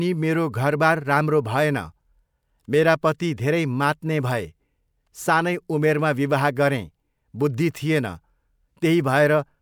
मेरो घरबार राम्रो भएन, मेरा पति धेरै मात्ने भए, सानै उमेरमा विवाह गरेँ, बुद्धि थिएन, त्यही भएर